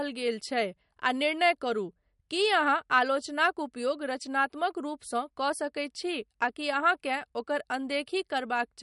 गेल छै आ निर्णय करू, की अहाँ आलोचनाक उपयोग रचनात्मक रूपसँ कऽ सकैत छी आकि अहाँकेँ ओकर अनदेखी करबाक